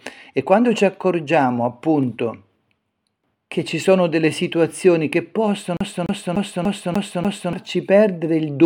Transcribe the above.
E quando ci accorgiamo appunto che ci sono delle situazioni che possono farci perdere il